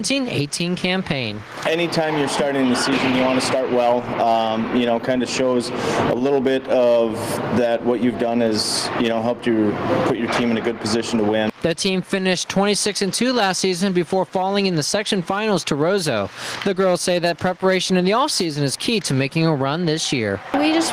18 campaign. Anytime you're starting the season, you want to start well. Um, you know, kind of shows a little bit of that what you've done is, you know, helped you put your team in a good position to win. The team finished 26 and 2 last season before falling in the section finals to Roseau. The girls say that preparation in the offseason is key to making a run this year. We just